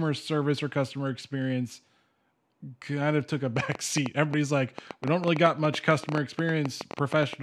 service or customer experience kind of took a back seat. Everybody's like, we don't really got much customer experience professionals,